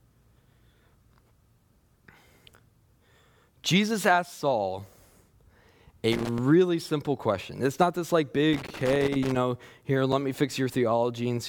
Jesus asked Saul, a really simple question. It's not this like big, hey, you know, here, let me fix your theology and see